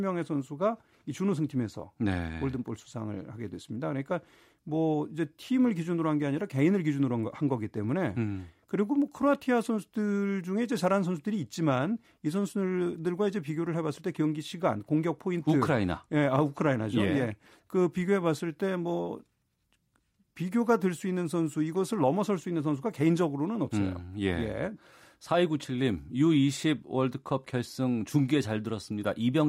명의 선수가 이 준우승 팀에서 네. 골든볼 수상을 하게 됐습니다. 그러니까 뭐 이제 팀을 기준으로 한 게 아니라 개인을 기준으로 한, 거, 한 거기 때문에. 음. 그리고 뭐 크로아티아 선수들 중에 이제 잘하는 선수들이 있지만 이 선수들과 이제 비교를 해봤을 때 경기 시간, 공격 포인트, 우크라이나, 예, 아 우크라이나죠. 예, 예. 그 비교해봤을 때 뭐 비교가 될 수 있는 선수 이것을 넘어설 수 있는 선수가 개인적으로는 없어요. 음, 예. 예. 4297님, U20 월드컵 결승 중계 잘 들었습니다. 이병진